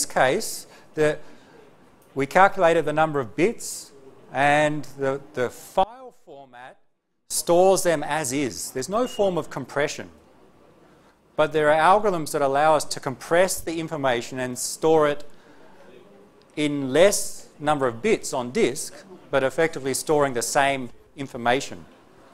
case, the, we calculated the number of bits and the, the file format stores them as is. There's no form of compression. But there are algorithms that allow us to compress the information and store it in less number of bits on disk, but effectively storing the same information.